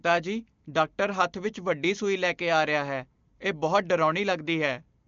ਪਿਤਾ ਜੀ, ਡਾਕਟਰ ਹੱਥ ਵਿੱਚ ਵੱਡੀ ਸੂਈ ਲੈ ਕੇ ਆ ਰਿਹਾ ਹੈ ਇਹ ਬਹੁਤ ਡਰਾਉਣੀ ਲੱਗਦੀ ਹੈ